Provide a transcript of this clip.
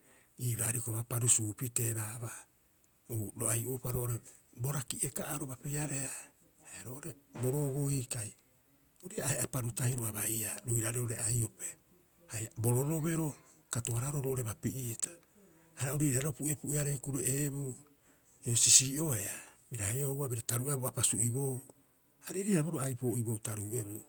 ii baarii hioko'i parusuu pitee baabaa uu ro ai'o'uopa roo'ore bo raki'e ka'aro bapiareha haia roo'ore bo rogoi kai ori ii'aa ahe'a paru tahiro a baiia roiraarei roo'ore Aiope. Haia bo rorobero katoaraaro roo'ore ba pii'iita. Areha o riirii- harabaa pu'epu'earei kure'eebu, bira sisii'oea bira heohua bira taruu'ea bo apasu i boou. A riirii- haraaboro aipoo iboou taruu'ebuu